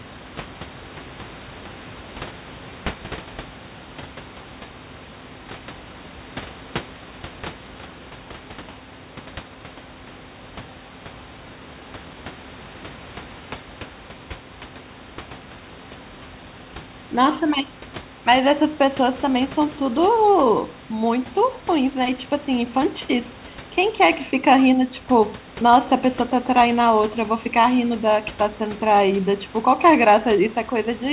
Nossa, mas, mas essas pessoas também são tudo muito ruins, né? E, Tipo assim, infantis. Quem que é que fica rindo, tipo, nossa, a pessoa tá traindo a outra, eu vou ficar rindo da que tá sendo traída. Tipo, qual que é a graça? Isso é coisa de